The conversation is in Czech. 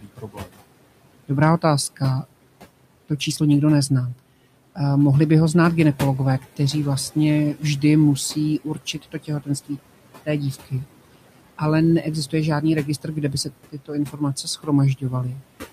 problém? Dobrá otázka. To číslo nikdo nezná. Eh, mohli by ho znát ginekologové, kteří vlastně vždy musí určit to těhotenství té dívky, ale neexistuje žádný registr, kde by se tyto informace schromažďovaly.